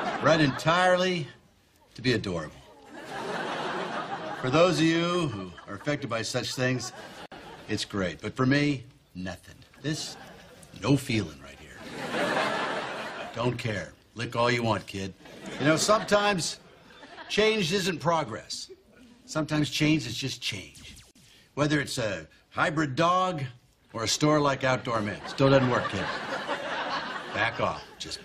bred entirely to be adorable. For those of you who are affected by such things, it's great. But for me, nothing. This, no feeling right here. Don't care. Lick all you want, kid. You know, sometimes change isn't progress. Sometimes change is just change. Whether it's a hybrid dog or a store like Outdoor Man. Still doesn't work, kid. Back off. Just